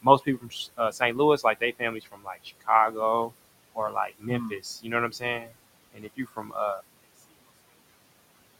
most people from uh, St. Louis, like they families from like Chicago or like mm. Memphis. Mm. You know what I'm saying? And if you are from uh, KC, most of your families from like